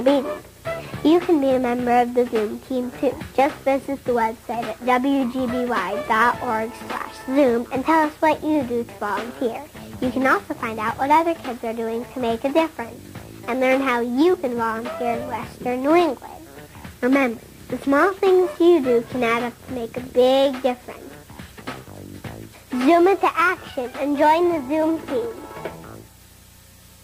diabetes. You can be a member of the Zoom team too. Just visit the website at wgby.org slash Zoom and tell us what you do to volunteer. You can also find out what other kids are doing to make a difference and learn how you can volunteer in Western New England. Remember, the small things you do can add up to make a big difference. Zoom into action and join the Zoom team.